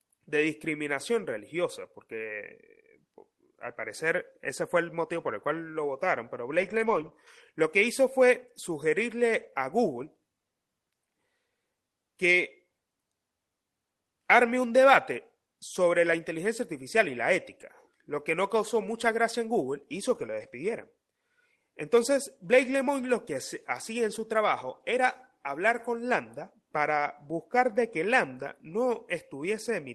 de discriminación religiosa, porque eh, al parecer ese fue el motivo por el cual lo votaron, pero Blake Lemoyne lo que hizo fue sugerirle a Google que arme un debate sobre la inteligencia artificial y la ética, lo que no causó mucha gracia en Google, hizo que lo despidieran. Entonces, Blake Lemoyne lo que hacía en su trabajo era hablar con Lambda para buscar de que Lambda no estuviese